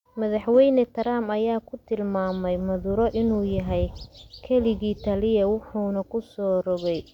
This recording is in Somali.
Madaxweyne Trump ayaa ku tilmaamay Maduro inuu yahay kaligii taliye, wuxuuna ku soo rogay